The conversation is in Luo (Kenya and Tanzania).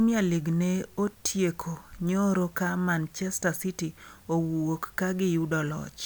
Premier League ne otieko nyoro ka Manchester City owuok ka giyudo loch.